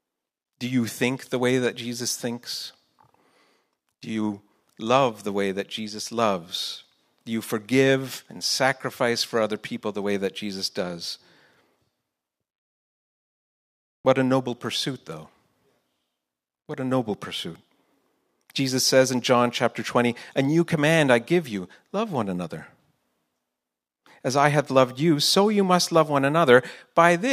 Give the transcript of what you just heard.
Do you think the way that Jesus thinks? Do you love the way that Jesus loves? Do you forgive and sacrifice for other people the way that Jesus does? What a noble pursuit, though. What a noble pursuit. Jesus says in John chapter 20, A new command I give you love one another. As I have loved you, so you must love one another. By